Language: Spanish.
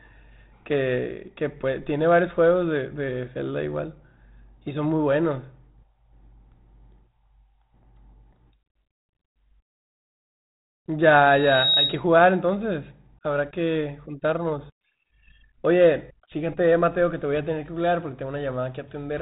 que, que pues, tiene varios juegos de, de Zelda igual. Y son muy buenos. Ya, ya, hay que jugar entonces. Habrá que juntarnos. Oye, fíjate, Mateo, que te voy a tener que hablar porque tengo una llamada que atender.